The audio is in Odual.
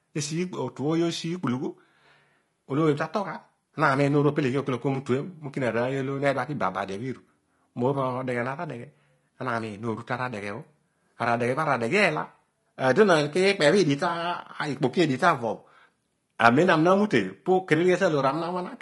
esi iikpulnghu olo ooy ta tolgha anaamiin nooru opeleghi okol tue kina aroiy olo needua tibadabi bho etu modeghian ara adeghe ama deghe bho adeghe eela aadonaan kiikpebho edigh ikpoki edigh tavo ezobho ami urele na mute kere ezo aloor ami na